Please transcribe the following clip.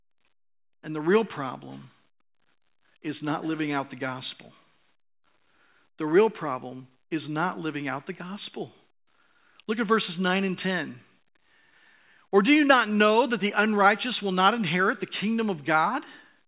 And the real problem is not living out the gospel. The real problem is not living out the gospel. Look at verses 9 and 10. Or do you not know that the unrighteous will not inherit the kingdom of God?